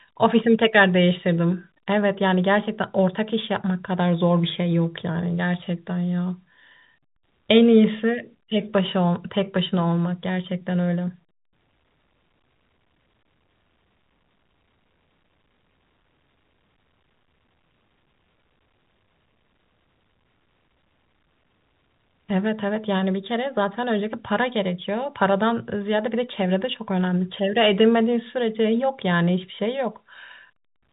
ofisimi tekrar değiştirdim. Evet yani gerçekten ortak iş yapmak kadar zor bir şey yok yani gerçekten ya. En iyisi tek başı ol- tek başına olmak gerçekten öyle. Evet evet yani bir kere zaten önceki para gerekiyor. Paradan ziyade bir de çevrede çok önemli. Çevre edinmediğin sürece yok yani hiçbir şey yok.